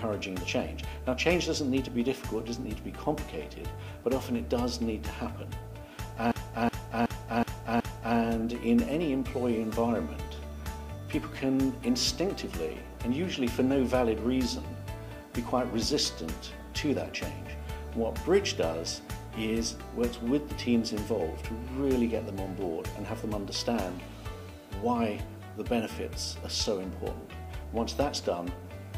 encouraging the change. Now, change doesn't need to be difficult, doesn't need to be complicated, but often it does need to happen. And in any employee environment, people can instinctively, and usually for no valid reason, be quite resistant to that change. What Bridge does is works with the teams involved to really get them on board and have them understand why the benefits are so important. Once that's done,